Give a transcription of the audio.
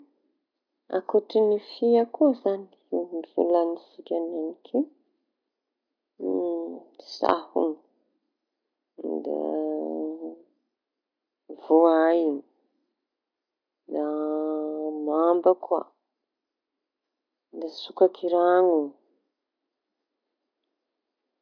ankoatry ny fia koa zañy no- volañintsika enanik'io. Sahoña, da voay( mavo), da mamba koa, da sokaky rano,